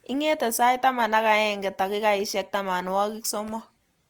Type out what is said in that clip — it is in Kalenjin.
Ingete sait taman ak eng ak takikaishek tamanwogik somok